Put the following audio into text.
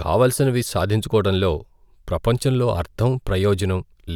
కావలసినవి సాధించుకోవడంలో ప్రపంచంలో అర్ధం, ప్రయోజనం